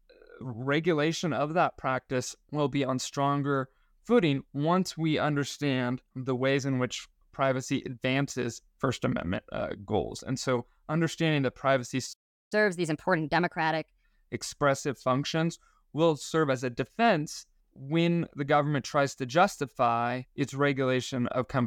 regulation of that practice will be on stronger footing once we understand the ways in which privacy advances First Amendment uh, goals. And so, understanding that privacy serves these important democratic expressive functions will serve as a defense when the government tries to justify its regulation of